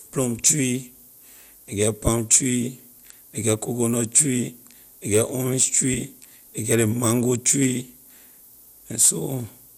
plum tree ley get palm tree ley get coconut tree ley get orange tree ley get ley mango tree and so on.